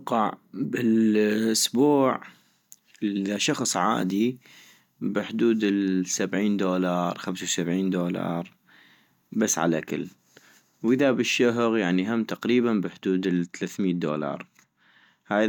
اتوقع بالاسبوع اذا شخص عادي بحدود السبعين دولار خمسي وسبعين دولار ، بس عالاكل - واذا بالشهغ يعني هم تقريبا بحدود التلثميت دولار ، هاي